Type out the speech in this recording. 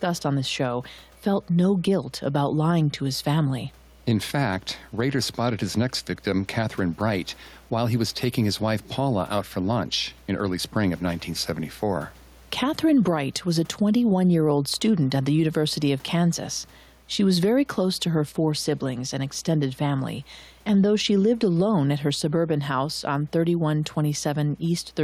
discussed on this show, felt no guilt about lying to his family. In fact, Rader spotted his next victim, Catherine Bright, while he was taking his wife Paula out for lunch in early spring of 1974. Catherine Bright was a 21 year old student at the University of Kansas. She was very close to her four siblings and extended family, and though she lived alone at her suburban house on 3127 East